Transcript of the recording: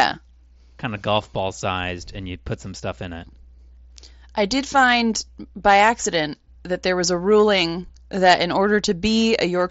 Kind of golf ball sized, and you put some stuff in it. I did find by accident that there was a ruling that in order to be a Yorkshire